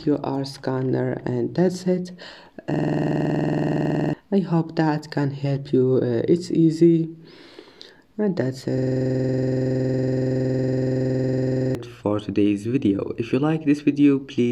QR scanner and that's it I hope that can help you uh, it's easy and that's it it for today's video if you like this video please